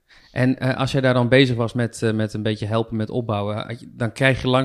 En eh, als jij daar dan bezig was met, met een beetje helpen met opbouwen, dan krijg je langzaam